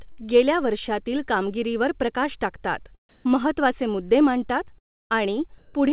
गेल्या वर्षातील कामगिरीवर प्रकाश टाकतात, महत्त्वाचे मुद्दे मांडतात आणि पुढील